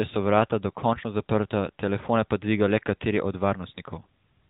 če so vrata dokončno zaprta, telefone pa dviga le kateri od varnostnikov?